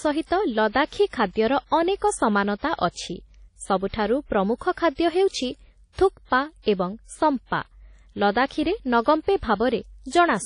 ସହିତ ଲଦାଖୀ ଖାଦ୍ୟର ଅନେକ ସମାନତା ଅଛି, ସବୁଠାରୁ ପ୍ରମୁଖ ଖାଦ୍ୟ ହେଉଛି ଥୁକ୍‌ପା ଏବଂ ସମ୍ପା, ଲଦାଖୀରେ ନଗମ୍ପେ ଭାବରେ ଜଣାଶୁଣା